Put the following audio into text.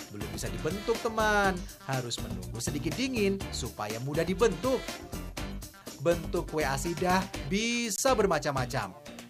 belum bisa dibentuk teman. Harus menunggu sedikit dingin supaya mudah dibentuk. Bentuk kue asidah bisa bermacam-macam.